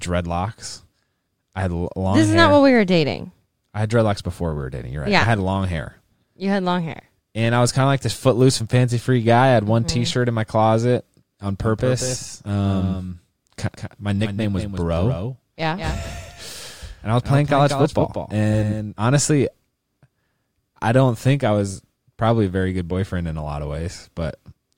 dreadlocks. I had l- long. This is hair. not what we were dating. I had dreadlocks before we were dating. You're right. Yeah. I had long hair. You had long hair. And I was kind of like this footloose and fancy free guy. I had one mm-hmm. T-shirt in my closet on purpose. Um, my nickname was Bro. Yeah. and I was playing college football. And honestly, I don't think I was probably a very good boyfriend in a lot of ways, but